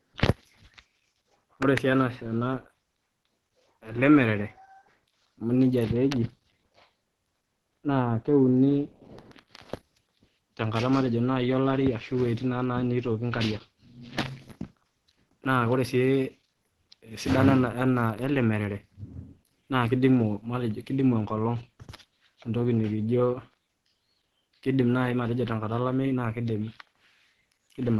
ore sii ene ele merere amu nija taa eji naa keuni tenkata olari ashu ebukokini inkariak Naa ore sii esidano ele merere naa kidimu enkolong entoki nikijo kiindim nai atejo tenkata olameyu naa kiidim